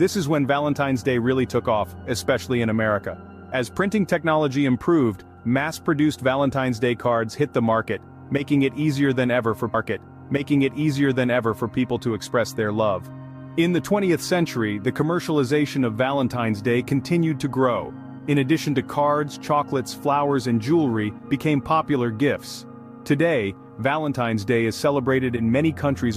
This is when Valentine's Day really took off, especially in America. As printing technology improved, mass-produced Valentine's Day cards hit the market, making it easier than ever for people to express their love. In the 20th century, the commercialization of Valentine's Day continued to grow. In addition to cards, chocolates, flowers, and jewelry became popular gifts. Today, Valentine's Day is celebrated in many countries